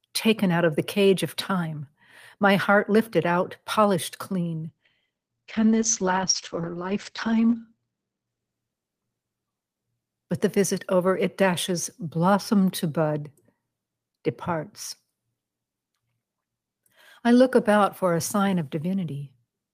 taken out of the cage of time, my heart lifted out, polished clean. Can this last for a lifetime? With the visit over, it dashes blossom to bud, departs. I look about for a sign of divinity,